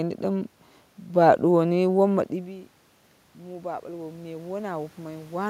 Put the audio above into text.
dim ba duwoni woma diwi mu ba ɓalwo ne wona wupimai wu wane